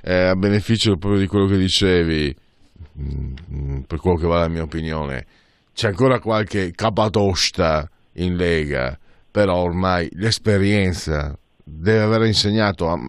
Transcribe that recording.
eh, a beneficio proprio di quello che dicevi, mm, per quello che vale la mia opinione. C'è ancora qualche capatosta in Lega, però ormai l'esperienza deve aver insegnato,